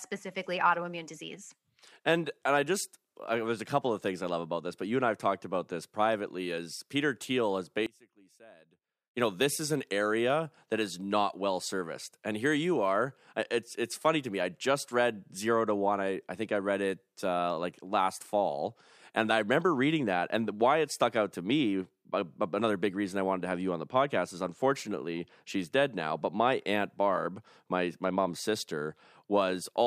specifically autoimmune disease. And and I just I, there's a couple of things I love about this, but you and I have talked about this privately. As Peter Thiel has basically said you know, this is an area that is not well serviced. And here you are. It's it's funny to me. I just read Zero to One. I, I think I read it uh, like last fall. And I remember reading that. And why it stuck out to me, another big reason I wanted to have you on the podcast is unfortunately she's dead now. But my Aunt Barb, my, my mom's sister, was